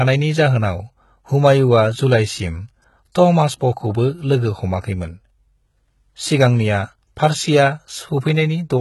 थानायनि जाहोनाव, हुमायूंआ जुलाइसिम तहमास्पखौबो लोगो हमाखैमोन, सिगांनिया फारसिया सौफैनायनि द'